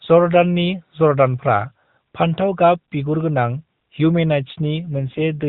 जर्दाननि जर्दानफ्रा फानथाव-गाब बिगुरगोनां ह्यूमेनाइड्सनि मोनसे